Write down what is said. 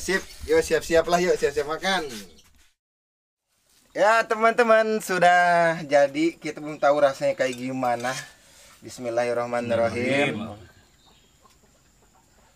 sip. Yuk siap-siap lah yuk, siap-siap makan. Ya, teman-teman sudah jadi. Kita belum tahu rasanya kayak gimana. Bismillahirrahmanirrahim.